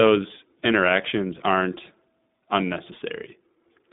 those interactions aren't unnecessary.